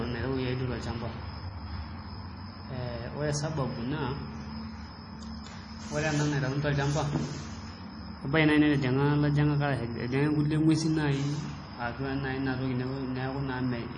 irkeek lo lchamba, ore esababu naa ore en naitauni to lchamba, embaye ina natinga lajing'ak ejing ake nkule inguesi naii atua naa inatoki neaku naaa ore